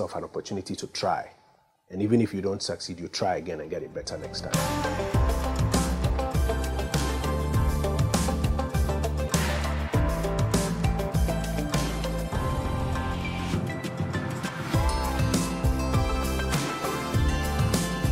an opportunity to try. And even if you don't succeed, you try again and get it better next time.